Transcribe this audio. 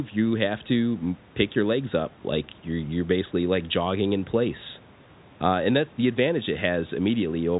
you have to pick your legs up like you're you're basically like jogging in place. Uh, and that's the advantage it has immediately